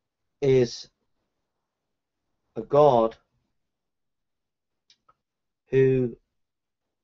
is a God who